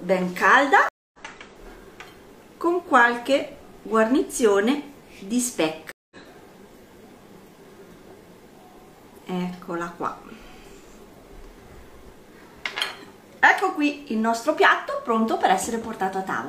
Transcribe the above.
ben calda con qualche guarnizione di speck eccola qua Ecco qui il nostro piatto pronto per essere portato a tavola.